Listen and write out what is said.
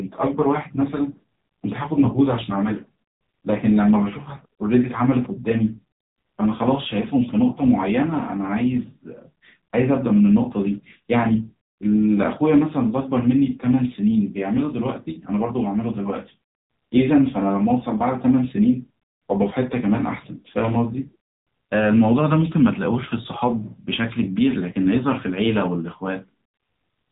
اكبر واحد مثلا كنت هاخد مجهود عشان اعمله لكن لما بشوفها اوريدي اتعملت قدامي فانا خلاص شايفهم في نقطه معينه انا عايز عايز ابدا من النقطه دي يعني ال- اخويا مثلا اللي اكبر مني بثمان سنين بيعمله دلوقتي انا برضو بعمله دلوقتي اذا فانا لما اوصل بعد ثمان سنين ابقى في حته كمان احسن فاهم قصدي آه، الموضوع ده ممكن ما تلاقوش في الصحاب بشكل كبير لكن يظهر في العيله والاخوات